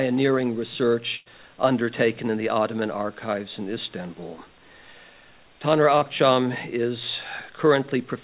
pioneering research undertaken in the Ottoman archives in Istanbul. Taner Akçam is currently